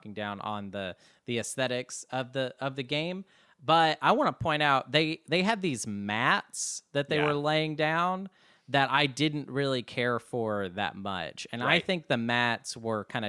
down on the the aesthetics of the of the game. But I want to point out they they had these mats that they yeah. were laying down that I didn't really care for that much. And right. I think the mats were kind of